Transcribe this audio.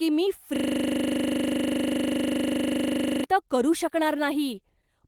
की मी फ्री करू शकणार नाही,